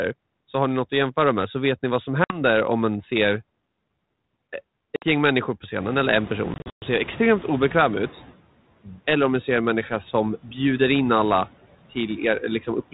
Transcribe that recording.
så har ni något att jämföra med. Så vet ni vad som händer om en ser gäng människor på scenen, eller en person, som ser extremt obekväm ut, mm. eller om ni ser en människa som bjuder in alla till er, liksom,